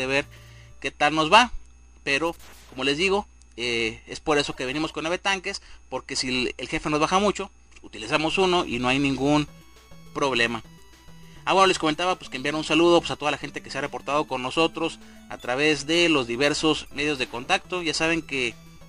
de ver qué tal nos va. Pero, como les digo, eh, es por eso que venimos con nueve tanques, porque si el, jefe nos baja mucho, utilizamos uno y no hay ningún problema. ahora les comentaba pues que enviar un saludo pues, a toda la gente que se ha reportado con nosotros a través de los diversos medios de contacto. Ya saben que